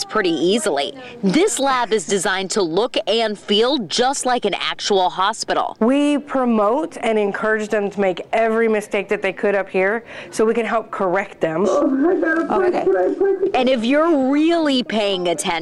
pretty easily. This lab is designed to look and feel just like an actual hospital. We promote and encourage them to make every mistake that they could up here so we can help correct them. Oh, okay. And if you're really paying attention,